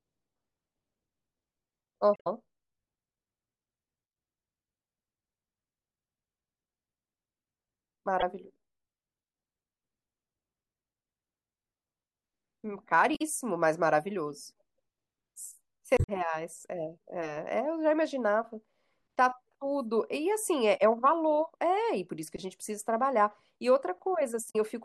Aham. Maravilhoso. Hum, Caríssimo, mas maravilhoso. reais. É, é, é, eu já imaginava. Tá tudo. E assim, é, é o valor. É, e por isso que a gente precisa trabalhar. E outra coisa, assim, eu fico